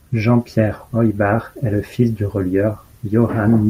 Jean Pierre Heubach est le fils du relieur Johann